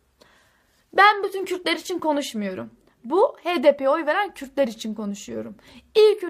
Ben bütün Kürtler için konuşmuyorum. Bu HDP'ye oy veren Kürtler için konuşuyorum. İyi